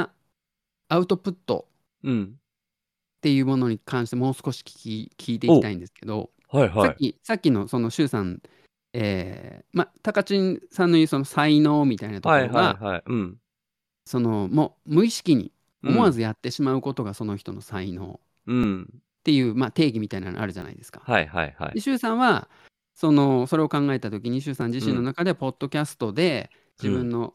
アウトプットうん。っていうものに関してもう少し聞き聞いていきたいんですけど、はいはさっき、さっきのその周さん、えー、まあ、高知さんの言うその才能みたいなところが、はいはい。うん。その、もう無意識に思わずやってしまうことがその人の才能っうん。っていう、まあ、定義みたいなのあるじゃないですか。はいはいはいで。周さんは、そのそれを考えた時に周さん自身の中でポッドキャストで自分の